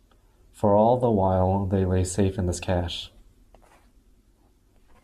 For all the while they lay safe in this cache.